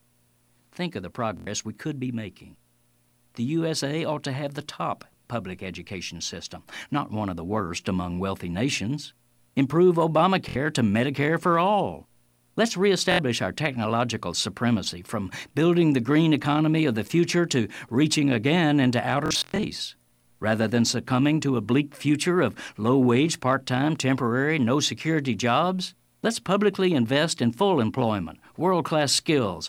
Think of the progress we could be making. The USA ought to have the top public education system, not one of the worst among wealthy nations. Improve Obamacare to Medicare for all. Let's reestablish our technological supremacy from building the green economy of the future to reaching again into outer space rather than succumbing to a bleak future of low wage, part time, temporary, no security jobs? Let's publicly invest in full employment, world class skills,